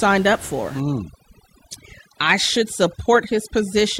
signed up for. Mm. I should support his position